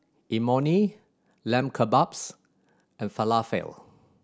Imoni Lamb Kebabs and Falafel